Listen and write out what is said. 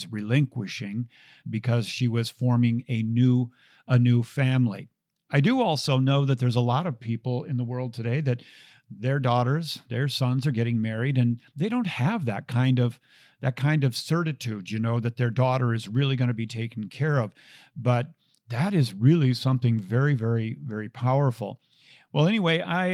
relinquishing because she was forming a new a new family. I do also know that there's a lot of people in the world today that their daughters, their sons are getting married and they don't have that kind of that kind of certitude, you know, that their daughter is really going to be taken care of. But that is really something very, very, very powerful. Well, anyway, I.